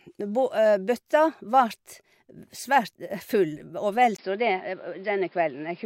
me bå Bøtta vart v svært full, v og vel så det, ev og denne kvelden, jeg